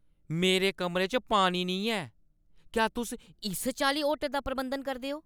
मेरे कमरे च पानी नेईं ऐ! क्या तुस इस चाल्ली होटल दा प्रबंधन करदे ओ?